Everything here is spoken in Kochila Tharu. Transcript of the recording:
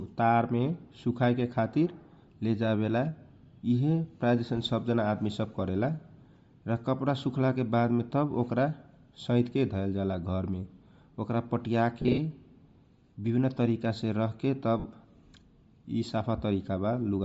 घाम में सुखाए जाला एकटा बात आइ रण लगाए के राखे जाला